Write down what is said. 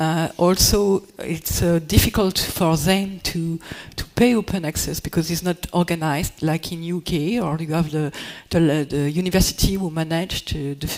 uh, also it's uh, difficult for them to, to pay open access because it's not organized like in UK or you have the, the, the university who manage the, the